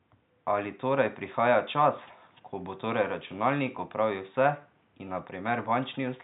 Ali torej prihaja čas, ko bo torej računalnik opravil vse, in na primer bančni